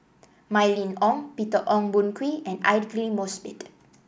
Mylene Ong Peter Ong Boon Kwee and Aidli Mosbit